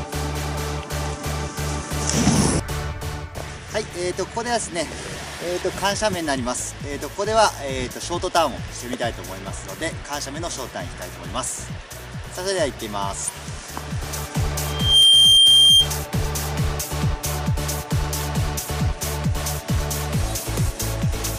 はい、えーと、ここでですね、えーと、感謝面になります、えーと、ここでは、えー、とショートターンをしてみたいと思いますので感謝面のショートターンいきたいと思いますさあそれでは行ってみます